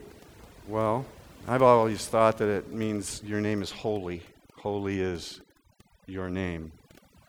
Well, I've always thought that it means your name is holy. Holy is your name.